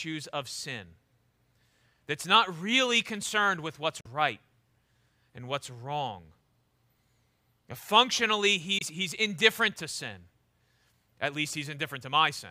issues of sin, that's not really concerned with what's right and what's wrong. functionally, he's, he's indifferent to sin. At least he's indifferent to my sin.